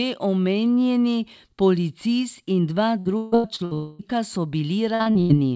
omenjeni policist in dva druga človeka so bili ranjeni.